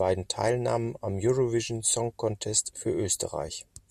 beiden Teilnahmen am Eurovision Song Contest für Österreich.